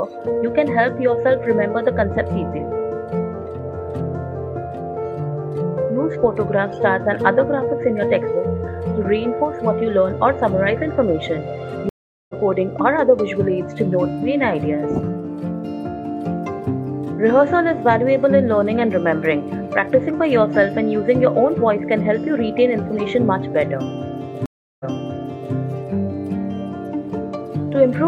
you can help yourself remember the concepts easily. Use photographs, charts, and other graphics in your textbook to reinforce what you learn or summarize information. coding or other visual aids to note main ideas. Rehearsal is valuable in learning and remembering. Practicing by yourself and using your own voice can help you retain information much better. To improve